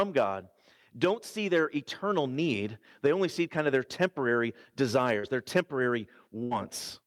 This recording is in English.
God don't see their eternal need. They only see kind of their temporary desires, their temporary wants.